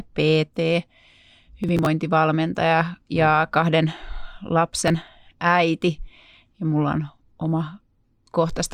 PT, hyvinvointivalmentaja ja kahden lapsen äiti. Ja mulla on oma kohtaista